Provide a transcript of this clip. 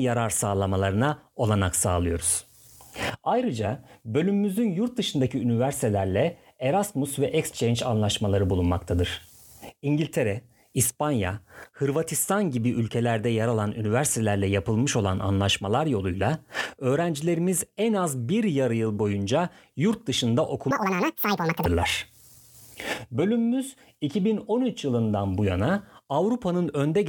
yarar sağlamalarına olanak sağlıyoruz. Ayrıca bölümümüzün yurt dışındaki üniversitelerle Erasmus ve Exchange anlaşmaları bulunmaktadır. İngiltere, İspanya, Hırvatistan gibi ülkelerde yer alan üniversitelerle yapılmış olan anlaşmalar yoluyla öğrencilerimiz en az bir yarı yıl boyunca yurt dışında okuma olanağına sahip olmaktadırlar. Bölümümüz 2013 yılından bu yana Avrupa'nın önde